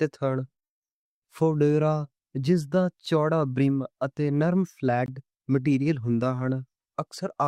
ہن۔ فیڈورا، جس دا چوڑا برِم، اتے نرم فیلٹ مٹیریل ہوندا ہے۔ اکثر